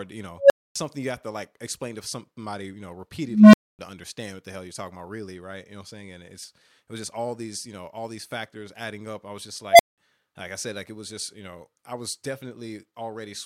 you know, something you have to like explain to somebody you know repeatedly to understand what the hell you're talking about really, right? You know what I'm saying? And it's it was just all these you know all these factors adding up. I was just like like I said, like it was just, you know, I was definitely already